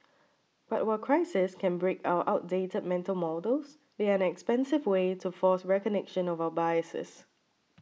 but while crises can break our outdated mental models they are an expensive way to force recognition of our biases